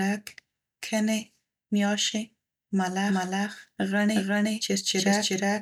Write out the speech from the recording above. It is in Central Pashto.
کنې، میاشې، ملخ، غڼې، چیرچیرک،